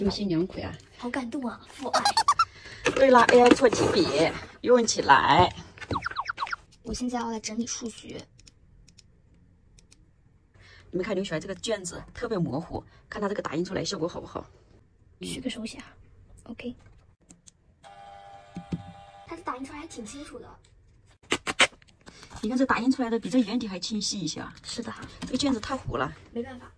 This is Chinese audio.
用心良苦呀！好感动啊，父爱。对了，AI 错题笔用起来。我现在要来整理数学。你们看刘小爱这个卷子特别模糊，看他这个打印出来效果好不好？取个手写啊。OK。这打印出来还挺清楚的，你看这打印出来的比这原底还清晰一些啊！是的，哈，这卷子太糊了，没办法。